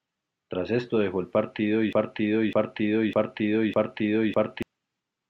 Tras esto dejó el partido y